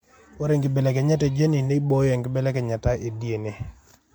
Ore nkibelekenyat e Jeni neibooyo enkibelekenyata e DNA